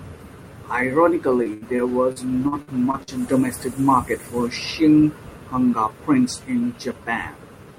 Ironically, there was not much domestic market for "shin-hanga" prints in Japan.